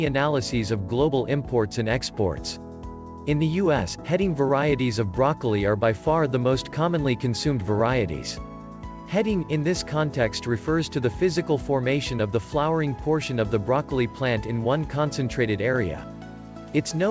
analyses of global imports and exports. In the US, heading varieties of broccoli are by far the most commonly consumed varieties. Heading, in this context refers to the physical formation of the flowering portion of the broccoli plant in one concentrated area. It's no